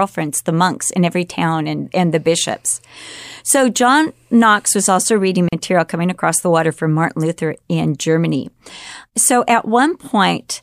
girlfriends, the monks in every town and, and the bishops. So John Knox was also reading material coming across the water from Martin Luther in Germany. So at one point,